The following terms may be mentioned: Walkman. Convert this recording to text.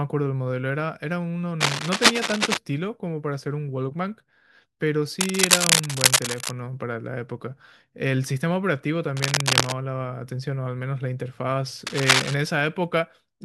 acuerdo el modelo. Era, era uno, no tenía tanto estilo como para ser un Walkman, pero sí era un buen teléfono para la época. El sistema operativo también llamaba la atención, o al menos la interfaz. Eh, en esa época,